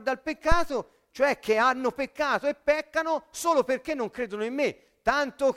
al peccato, cioè che hanno peccato e peccano solo perché non credono in me, tanto